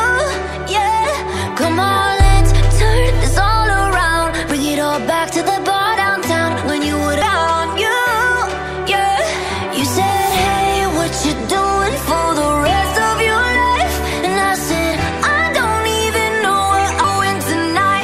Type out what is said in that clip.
Yeah, come on, let's turn this all around Bring it all back